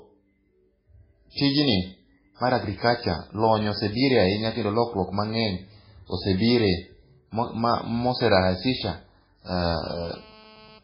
tijni mar agriculture lony osebire ahinya kendo lokruok mang'eny osebire ma ose rahihisha